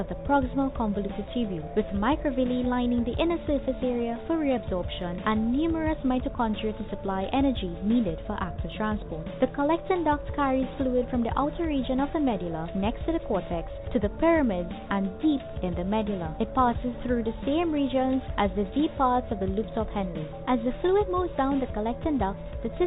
of the proximal convoluted tubule with microvilli lining the inner surface area for reabsorption and numerous mitochondria to supply energy needed for active transport. The collecting duct carries fluid from the outer region of the medulla next to the cortex to the pyramids and deep in the medulla. It passes through the same regions as the deep parts of the loops of Henle. As the fluid moves down the collecting duct, the